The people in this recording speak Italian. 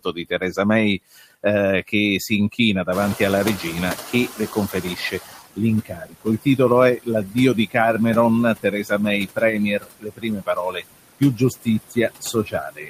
di Theresa May eh, che si inchina davanti alla regina che le conferisce l'incarico. Il titolo è L'addio di Cameron, Theresa May, Premier, le prime parole, più giustizia sociale. Eh,